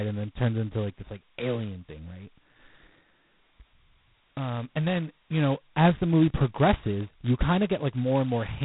and then turns into like this like alien thing, right? Um, and then, you know, as the movie progresses, you kind of get like more and more